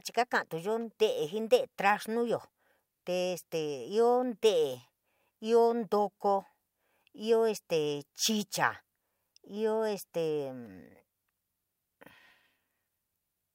chii ka kantuyo nte’e jii te’e trasnuyo, te este ioo nte’e, ioo ntoko ioo este chicha,